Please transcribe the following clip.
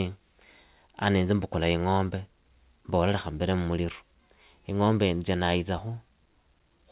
a niinze mbukula ing'ombe mbola lekha mbile mmuliru, ing'ombeyo nzia ndaitsakhu